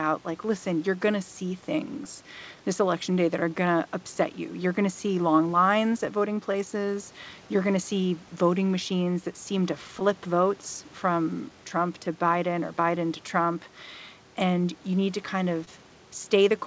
out, like, listen, you're going to see things this election day that are going to upset you. You're going to see long lines at voting places. You're going to see voting machines that seem to flip votes from Trump to Biden or Biden to Trump. And you need to kind of stay the